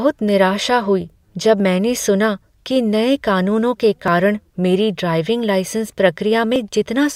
बहुत निराशा हुई जब मैंने सुना कि नए कानूनों के कारण मेरी ड्राइविंग लाइसेंस प्रक्रिया में जितना